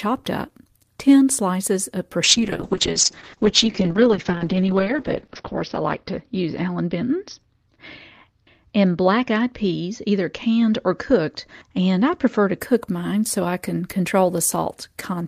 chopped up. 10 slices of prosciutto, which is which you can really find anywhere, but of course I like to use Allen Benton's. And black-eyed peas, either canned or cooked, and I prefer to cook mine so I can control the salt